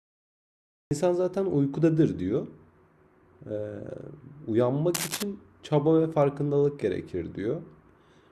İnsan zaten uykudadır diyor. Uyanmak için çaba ve farkındalık gerekir diyor.